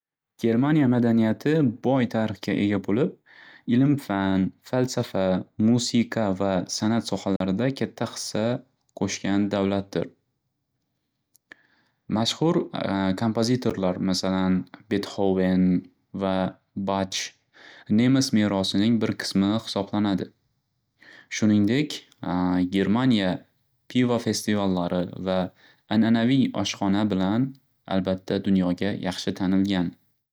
Germaniya madaniyati boy tarixga ega bo'lib, ilm-fan, falsafa, musiqa va sanat soxalarida katta xissa qo'shgan davlatdir. Mashxur kompazitorlar masalan, Betxoven va Batch nemis merosining bir qismi hisoblanadi. Shuningdek Germaniya piva festivallari va ananviy oshxona bilan albatda dunyoga yaxshi tanilgan.